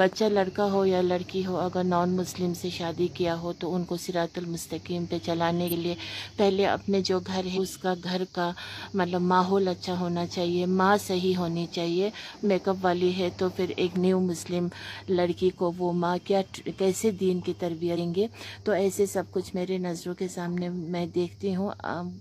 बच्चा लड़का हो या लड़की हो अगर नॉन मुस्लिम से शादी किया हो तो उनको सिरातलमस्तकीम पे चलाने के लिए पहले अपने जो घर उसका घर का मतलब माहौल अच्छा होना चाहिए माँ सही होनी चाहिए मेकअप वाली है तो फिर एक न्यू मुस्लिम लड़की को वो माँ क्या कैसे दीन की तरबियत देंगे तो ऐसे सब कुछ मेरे नज़रों के सामने मैं देखती हूँ